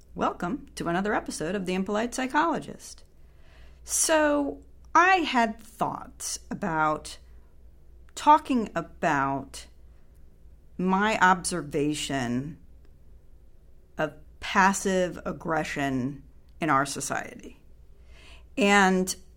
Welcome to another episode of The Impolite Psychologist. So, I had thoughts about talking about my observation of passive aggression in our society. And